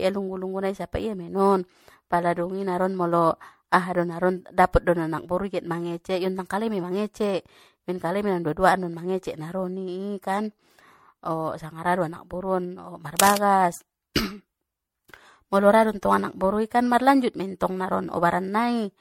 ai lunggu lunggu nai isapai ia me non, pala dungi naron molo, aha do naron dapot do anak borui get mangecek iontang kalai me mangecek, baen kalai mei non dua duan mangecek naron ni i kan, o sanga ra do anak boru on marbagas, molo ra dontong anak borui kan marlanjut mei tong naron obaran nai,